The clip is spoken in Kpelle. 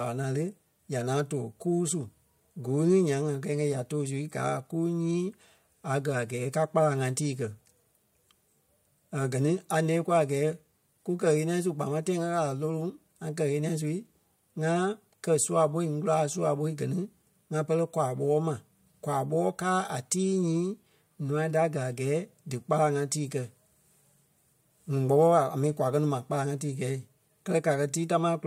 ɓa ŋaŋ lé, ya ŋaŋ tóo kuu su. Gûui ŋí nyaŋ ŋa kɛɛ ŋí ya tóo su gaa a kuu nyii a gɛ̀ a gɛɛ ka kpâlaŋ ŋa tii kɛ̀. Gɛ ni a lɛ́ kûa a gɛɛ kú kɛ-ɣeniɛi su kpaa máŋ tãi ŋa kaa a lôloŋ ŋa kɛ ɣeniɛi sui ŋa kɛ̀ sûa ɓo ŋ́gula a sûa ɓo gɛ ni ŋa pɛlɛ kwaa ɓóɔɔ ma. Kwaa ɓóɔɔ kaa a tíi nyii ǹûai da gaa a gɛɛ dí kpâlaŋ ŋa tíi kɛ. ŋuŋ kpɔ́ kpɔɔi ɓa a mi kwa kɛ nɔ ma kpâlaŋ ŋa tíi kɛɛ. Kɛ́lɛ ka kɛ̀ tíi támaa